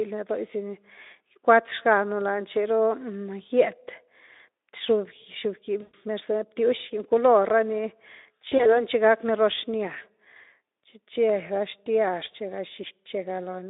ni gula doi si nigicuatz xga nú lani tchiru giet xob, xogyny mer za, btiux, giny color raa ni che loni tchi gack ni roz xnya chi che ga xtyax che ga xity chega lo ni,